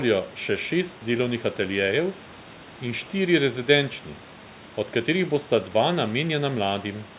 voljo še šest delovnih ateljejev in štiri rezidenčni, od katerih bosta dva namenjena mladim.